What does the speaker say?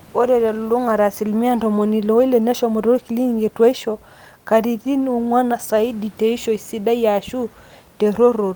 ore telulung'ata aslimia ntomoni ile oile neshumoita clinic etaushu katitin ong'wan osaidi teishoi sidai aashu terruoroto